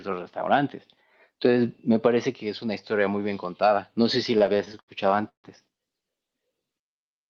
ciertos restaurantes. Entonces, me parece que es una historia muy bien contada. No sé si la habías escuchado antes.